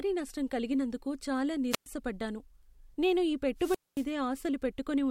నష్టం కలిగినందుకు చాలా నిరాశ పడ్డాను. నేను ఈ పెట్టుబడి మీదే ఆశలు పెట్టుకుని